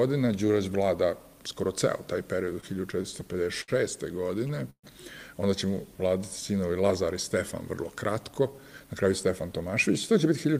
godina Đurać vlada skoro ceo taj period do 1456. godine, onda će mu vladati sinovi Lazar i Stefan vrlo kratko, na kraju Stefan Tomašević, to će biti